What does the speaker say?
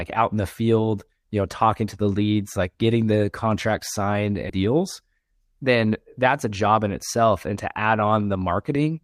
like out in the field you know talking to the leads like getting the contract signed and deals then that's a job in itself. And to add on the marketing